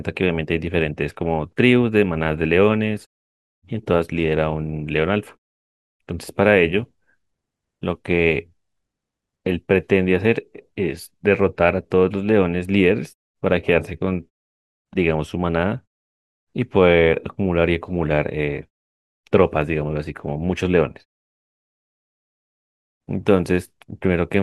que obviamente hay diferentes como tribus de manadas de leones y en todas lidera un león alfa. Entonces para ello, lo que él pretende hacer es derrotar a todos los leones líderes para quedarse con digamos, su manada y poder acumular y acumular eh, tropas, digamos así, como muchos leones. Entonces, el primero que